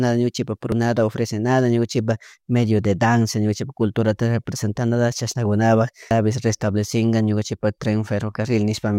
ñukanchik productokuna, nada ofrecen nada ñukuchikpa medio de danza, culturat, presentandota chashnawanapak a veces restablesingan ñukanchikpak tren ferricarril nishpami